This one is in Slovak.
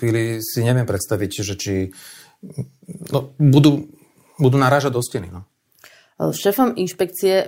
chvíli si neviem predstaviť, že či no, budú, budú narážať do steny. No. Eh, šéfom inšpekcie